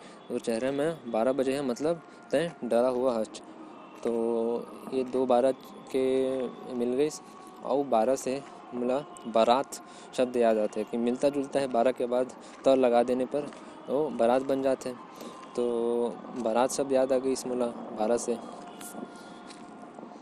नही याद आएल।